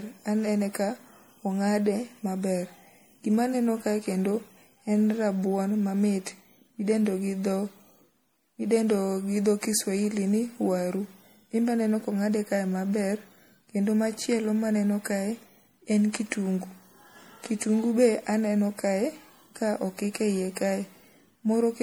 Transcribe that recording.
anene ka ongáde maber. Gima aneno kae kendo en rabuon mamit. Midendo gi dho, midendo gi dho Kiswahili ni waru. Gin be aneno ka ongádei kae maber. Kendo machielo ma aneno kae en kitungu. Kitungu be aneno kae, ka okik e ie kae. Moro